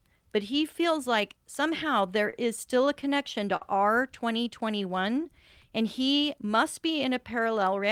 but he feels like somehow there is still a connection to our 2021 and he must be in a parallel